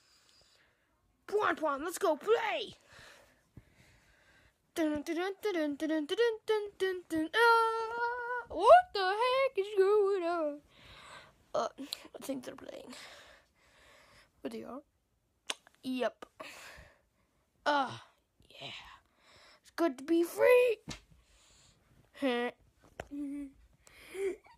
Quan let's go play! what the heck is going on? Uh, I think they're playing. But they are. Yep. Ah, uh, yeah. It's good to be free!